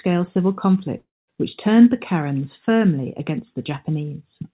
civil conflict which turned the Karens firmly against the Japanese.